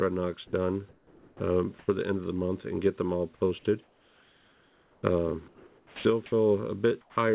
Dreadnoks done um, for the end of the month and get them all posted. Uh, still feel a bit tired